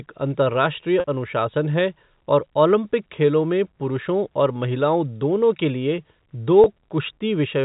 एक अंतर्राष्ट्रीय अनुशासन है और ओलंपिक खेलों में पुरुषों और महिलाओं दोनों के लिए दो कुश्ती विषयों